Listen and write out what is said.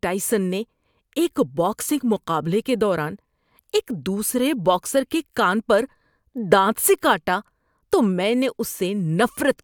Tyson نے ایک boxing مقابلے کے دوران ایک دوسرے باکسر کے کان پر دانت سے کاٹا تو میں نے اسے نفرت